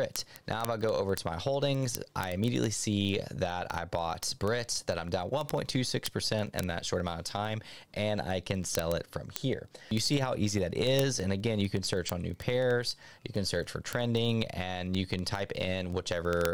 Brit. Now, if I go over to my holdings, I immediately see that I bought Brit, that I'm down 1.26% in that short amount of time, and I can sell it from here. You see how easy that is. And again, you can search on new pairs, you can search for trending, and you can type in whichever